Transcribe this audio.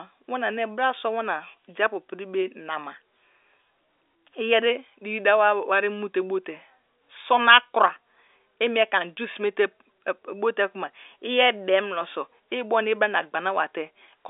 wani andbra sua wana de apu pri be nama. Iyeri deri dawa wari ma te bote soll krua imilke anju sime te bo te tu ma yeti bemuroso abiona ibra na gbana wa te